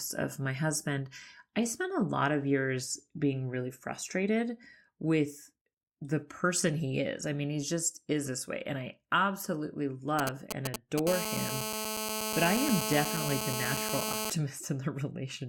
of my husband, I spent a lot of years being really frustrated with the person he is. I mean, he just is this way. And I absolutely love and adore him but I am definitely the natural optimist in the relationship.